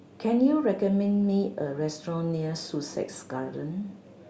can you recommend me a restaurant near Sussex Garden